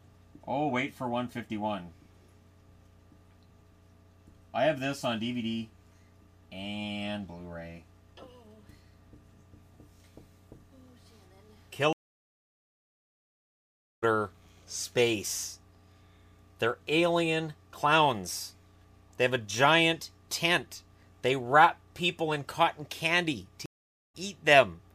oh, wait for 151. I have this on DVD and Blu ray. Oh. Oh, Killer Outer Space. They're alien clowns. They have a giant tent. They wrap people in cotton candy to eat them.